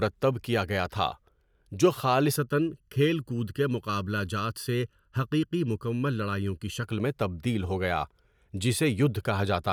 مرتب کیا گیا تھا جو خالصتاً کھیل کود کے مقابلہ جات سے حقیقی مکمل لڑائیوں کی شکل میں تبدیل ہو گیا، جسے یُدھ کہا جاتا